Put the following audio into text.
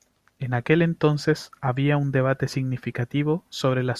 En aquel entonces había un debate significativo sobre la